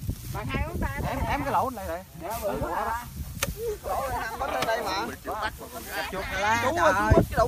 Em em cái lỗ này này. Lỗ lên đây mà. Chú ơi, chú bích cái đụng